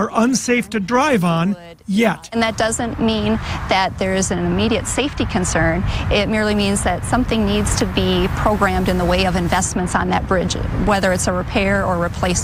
are unsafe to drive on yet. And that doesn't mean that there is an immediate safety concern. It merely means that something needs to be programmed in the way of investments on that bridge, whether it's a repair or replacement